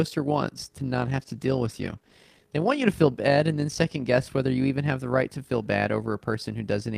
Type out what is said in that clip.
ghoster wants to not have to deal with you. They want you to feel bad and then second guess whether you even have the right to feel bad over a person who doesn't